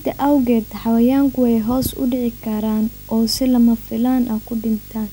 awgeed, xayawaanku way hoos u dhici karaan oo si lama filaan ah u dhintaan.